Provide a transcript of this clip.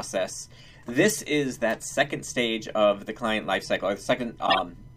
process, this is that second stage of the client lifecycle, or the second um,